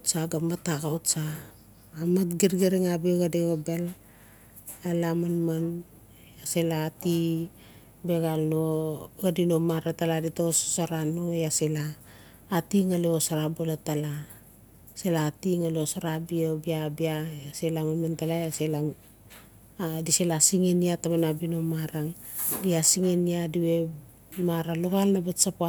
ga mat xau tsa a mat girgiring abia xadi xobel iaa la manman ia se la ati bixal no mara tala ta xosxosara no ati bula ngali xosara tala se la ati ngali xosara bia bia-bia iaa se la manman tala iaa se la di sela asingen iaa tamaan abia no mara asingen ia di we luxaal naba tsap